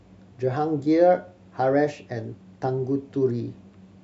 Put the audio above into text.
Jehangirr Haresh and Tanguturi